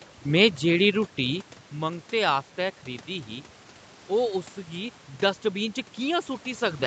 में जेह्ड़ी रुट्टी मंगते आस्तै खरीदी ही, ओह् उस गी डस्टबिन च किʼयां सु'ट्टी सकदा